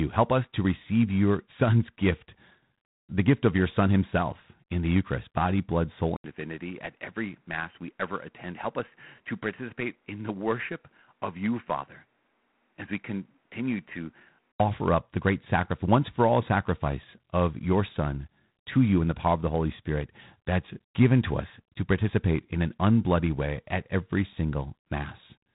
Help us to receive your son's gift, the gift of your son himself in the Eucharist, body, blood, soul, and divinity at every Mass we ever attend. Help us to participate in the worship of you, Father, as we continue to offer up the great sacrifice, once for all sacrifice of your Son to you in the power of the Holy Spirit that's given to us to participate in an unbloody way at every single Mass.